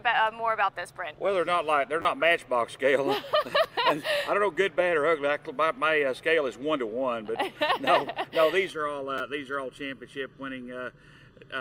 about, uh, more about this, Brent. Well, they're not like they're not matchbox scale. I don't know, good, bad, or ugly. I, my, my uh, scale is one to one, but no, no, these are all uh, these are all championship winning. Uh,